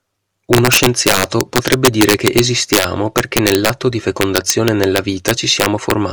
Uno scienziato potrebbe dire che esistiamo perché nell'atto di fecondazione nella vita ci siamo formati.